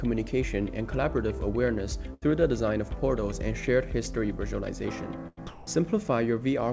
communication and collaborative awareness through the design of portals and shared history visualization. Simplify your VR